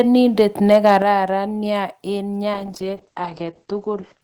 uterenidet nekararan nia eng nyajet age tugul.